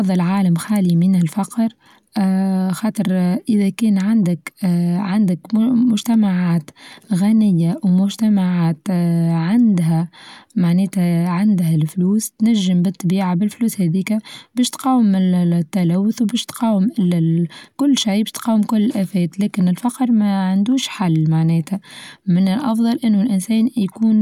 عالم خالي من الفقر آآ خاطر إذا كان عندك آآ عندك مچتمعات غنية ومچتمعات آآ عندها معناتها عندها الفلوس تنچم بالطبيعة بالفلوس هذيكا باش تقاوم التلوث وباش تقاوم ال-ال كل شي باش تقاوم كل الآفات، لكن الفقر ما عندوش حل معناتها من الأفظل أنو الإنسان يكون